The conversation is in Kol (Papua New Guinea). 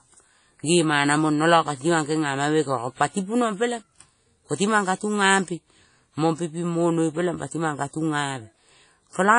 ge mana mona kati mang kengama meko. Oro pati pu nuong peleng pati mang ka tungabe. Kola